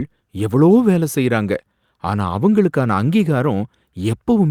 எவ்ளோ வேல செய்யுறாங்க, ஆனா அவங்களுக்கான அங்கீகாரம் எப்பவுமே